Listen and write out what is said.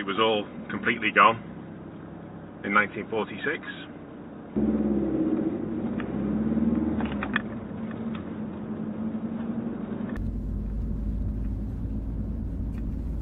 was all completely gone in 1946.